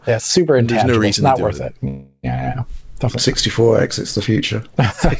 yeah, super intangible. There's no reason Not worth it. it. Yeah, yeah. Definitely. 64X, it's the future.